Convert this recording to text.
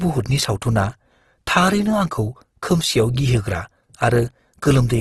बुहुतनि सावथुना थारैनो आंखौ खोमसियाव गिहोग्रा‍ आरो गोलोमदै